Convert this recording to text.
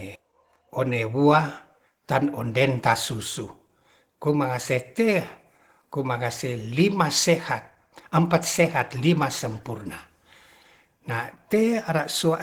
one bua tan onden tasusu kong mangase tea komangase lima sehan ampat sehat lima sempurna na te ara soa'ne